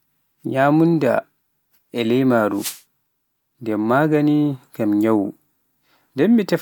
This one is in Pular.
nyamunda e leymaru, nden magaani ngam nyawu, ndem mi tefa